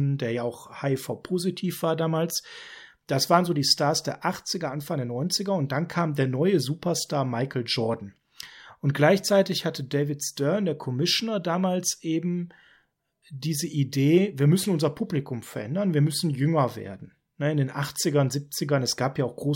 der ja auch HIV-positiv war damals, das waren so die Stars der 80er, Anfang der 90er und dann kam der neue Superstar Michael Jordan. Und gleichzeitig hatte David Stern, der Commissioner, damals eben diese Idee, wir müssen unser Publikum verändern, wir müssen jünger werden. Ne, in den 80ern, 70ern, es gab ja auch große